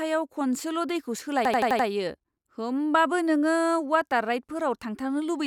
खनसेल' दैखौ सोलायो, होमबाबो नोङो वाटार राइडफोराव थांथारनो